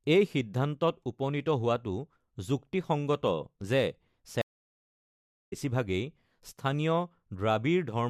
এই সিদ্ধান্তত উপনীত হোৱাটো যুক্তিসঙ্গত যে চেৰা বেছিভাগেই স্থানীয় দ্ৰাবিড়